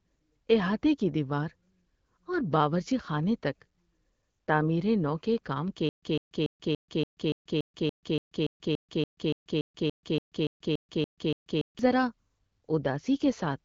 احاطے کی دیوار اور باورچی خانے تک تعمیر نو کے کام کے ذرا اداسی کے ساتھ